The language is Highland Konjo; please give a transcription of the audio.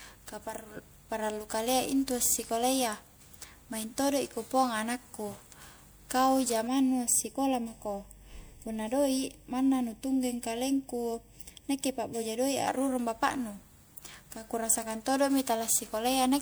ka para-parallu kalia intu assikolayya maing todo i ku pauang anakku kau jamangnu assikola mako punna doik manna nu tunggeng kalengku nakke pa akboja doik akrurung bapak nu ka kurasakan todo'mi tala sikolayya